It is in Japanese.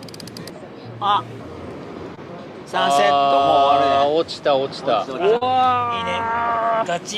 あサンセットもうね落ちた落ちた落ちた落ちたいいねガチ